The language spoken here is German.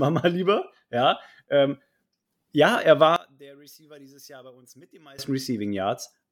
wir mal lieber. Ja, ähm, ja, er war der Receiver dieses Jahr bei uns mit den meisten Receiving Yards.